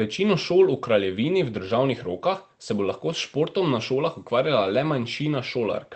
večino šol v kraljevini v državnih rokah, se bo lahko s športom na šolah ukvarjala le manjšina šolark.